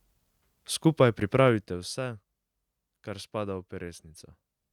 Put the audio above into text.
Skupaj pripravite vse, kar spada v peresnico.